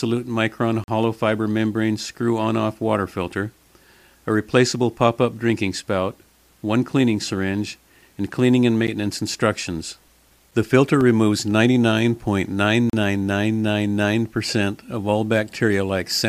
absolute micron hollow fiber membrane screw on-off water filter, a replaceable pop-up drinking spout, one cleaning syringe, and cleaning and maintenance instructions. The filter removes 99.99999% of all bacteria like